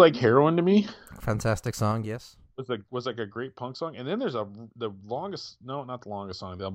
like heroin to me. Fantastic song, yes. Was like was like a great punk song. And then there's a the longest no, not the longest song the album,